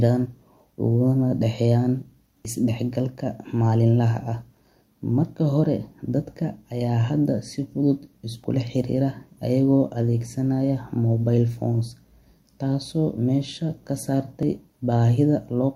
codbixiyayaasha, taasoo ka dhigtay geeddi-socodka mid degdeg ah oo hufan. Hore, dadka waxaa ku adkaatay inay safaf dhaadheer galaan si ay u helaan foomamka diiwaangelinta, balse hadda, iyadoo la adeegsanayo internet iyo barnaamijyo gaar ah, codbixiyayaasha waxay si fudud iskood isu diiwaangelin